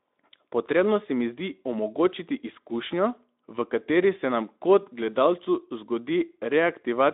Potrebno se mi zdi omogočiti izkušnjo, v kateri se nam kot gledalcu zgodi reaktivacija